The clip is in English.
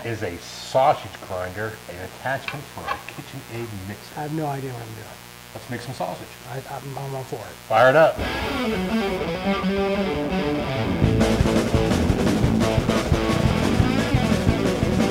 is a sausage grinder, an attachment for a kitchen egg mixer. I have no idea what I'm doing. Let's make some sausage. I, am all for it. Fire it up.